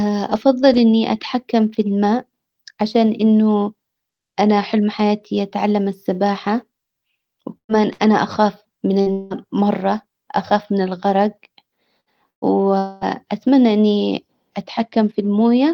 افضل اني اتحكم في الماء عشان انه انا حلم حياتي اتعلم السباحة وكمان انا اخاف من الماء مرة اخاف من الغرج واتمنى اني اتحكم في الموية